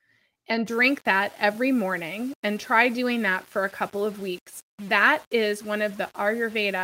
and drink that every morning and try doing that for a couple of weeks. That is one of the Ayurveda